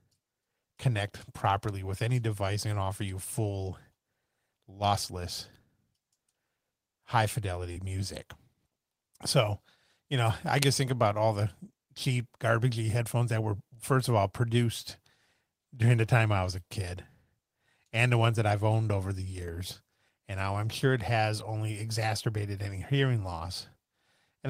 connect properly with any device and offer you full, lossless, high fidelity music. So, you know, I just think about all the cheap, garbagey headphones that were, first of all, produced during the time I was a kid and the ones that I've owned over the years. And now I'm sure it has only exacerbated any hearing loss. And